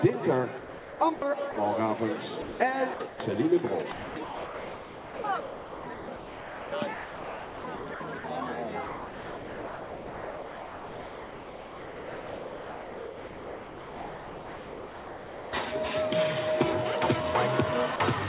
Dinter, Amber Walravens en Celine Bron.